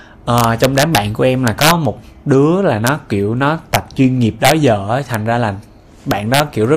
ờ, trong đám bạn của em là có một đứa là nó, kiểu, nó tập chuyên nghiệp đó giờ á, thành ra là bạn đó, kiểu, rất